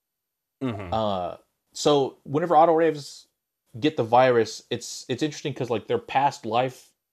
Mm-hmm. Uh, so whenever AutoReivs get the virus, it's it's interesting because like their past life